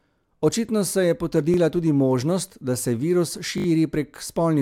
Očitno se je potrdila tudi možnost, da se virus širi prek spolnih